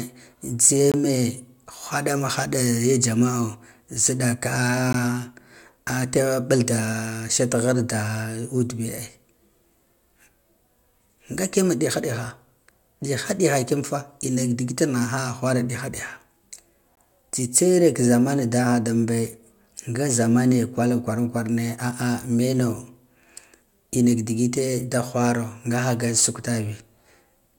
jhiyeme haladama hada ga jamma'a o ziɗaka ta ɓada shet ghirda ud bi ci nga kiyam ɗiha ɗiha, ɗiha ɗihaki yamfa ina ka digid nighaha wahara ɗiha ɗiha tsitsa era ka zamana daha dumbe nga zamane kwal kwaran kwarane all meno ina ka digite da whara ngaha gaah suktabi